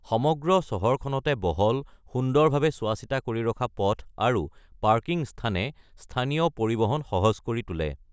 সমগ্ৰ চহৰখনতে বহল, সুন্দৰভাৱে চোৱাচিতা কৰি ৰখা পথ আৰু পাৰ্কিং স্থানে স্থানীয় পৰিবহণ সহজ কৰি তোলে।